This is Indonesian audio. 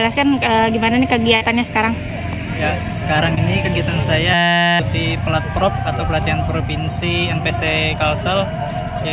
jelaskan uh, gimana nih kegiatannya sekarang? Ya, sekarang ini kegiatan saya mengikuti pelat prop atau pelatihan provinsi NPC Kalsel